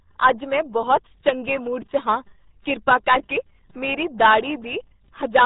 ਅੱਜ ਮੈਂ ਬਹੁਤ ਚੰਗੇ ਮੂਡ 'ਚ ਹਾਂ। ਕਿਰਪਾ ਕਰਕੇ ਮੇਰੀ ਦਾੜ੍ਹੀ ਦੀ